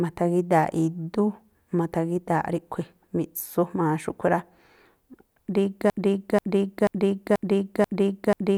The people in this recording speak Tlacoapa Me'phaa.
ma̱tha̱gída̱aꞌ idú, ma̱tha̱gída̱aꞌ ríꞌkhui̱, mi̱ꞌtsu jma̱a xúꞌkhui̱ rá. Rígá